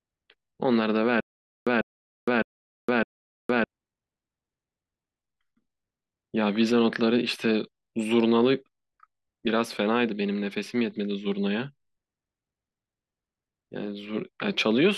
Onları da verdim Ya vize notları işte zurnalı biraz fenaydı. Benim nefesim yetmedi zurnaya. Yani, zur- yani çalıyorsun